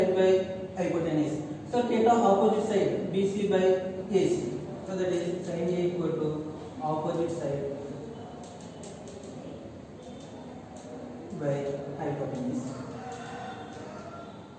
side by hypotenuse. So theta opposite side BC by AC. So that is sine A equal to opposite side